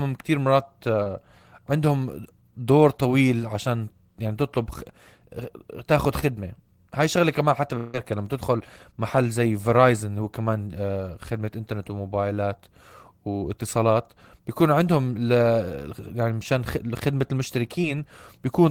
كتير مرات آه، عندهم دور طويل عشان يعني تطلب تاخذ خدمه هاي شغله كمان حتى بامريكا لما تدخل محل زي فرايزن هو كمان آه، خدمه انترنت وموبايلات واتصالات بيكون عندهم ل... يعني مشان خدمه المشتركين بيكون